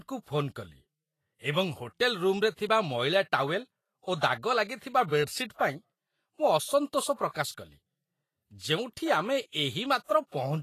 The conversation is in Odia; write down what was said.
ଫୋନ୍ କଲି ଏବଂ ହୋଟେଲ୍‌ ରୁମ୍‌ରେ ଥିବା ମଇଳା ଟାୱେଲ୍ ଓ ଦାଗ ଲାଗିଥିବା ବେଡ୍‌ସିଟ୍ ପାଇଁ ମୋ ଅସନ୍ତୋଷ ପ୍ରକାଶ କଲି, ଯେଉଁଠି ଆମେ ଏହିମାତ୍ର